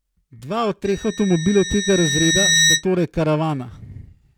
Dva od treh avtomobilov tega razreda sta torej karavana.